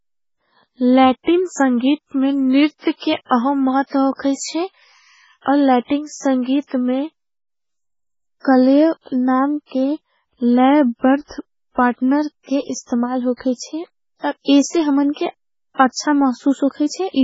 लैटिन संगीत में निर्द के अहँ महत्वा। होगईच्छे लैटिन संगीत में कलेव नाम के लै बर्थ पार्टनर के। इस्तमाल होगईच्छे इसे हमन के अच्छा महसूस होगईच्छे।